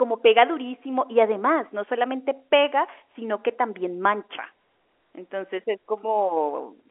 como pega durísimo, y además no solamente pega, sino que también mancha. Entonces es como,